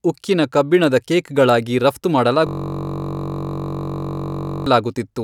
ಉಕ್ಕಿನ ಕಬ್ಬಿಣದ ಕೇಕ್ಗಳಾಗಿ ರಫ್ತು ಮಾಡಲಾಗುತ್ತಿತ್ತು, ಕರೆಯಲಾಗುತ್ತಿತ್ತು.